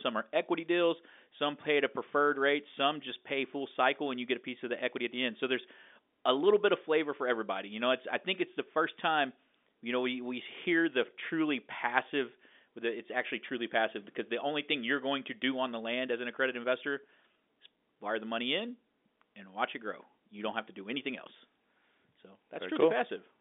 some are equity deals, some pay at a preferred rate, some just pay full cycle, and you get a piece of the equity at the end. So there's a little bit of flavor for everybody. You know, it's I think it's the first time, you know, we, we hear the truly passive. It's actually truly passive because the only thing you're going to do on the land as an accredited investor is wire the money in and watch it grow. You don't have to do anything else. So that's Very truly cool. passive.